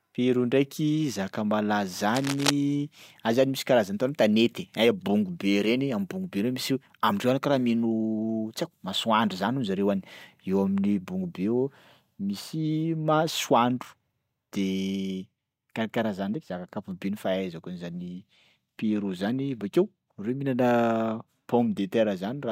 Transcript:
Peroa ndraiky zaka malaza any, any zany misy karazana hitanao tanety ay bongo be reny, am'bongo be reny misy eo, amindreo any karaha mino tsy haiko masoandro zany hono zareo any, eo amin'ny bongo be eo misy masoandro dia karakaraha zany ndraiky zavatra ankapobe ny fahaizako an'zany Peroa zany. Bakeo reo mihinana pomme de terre zany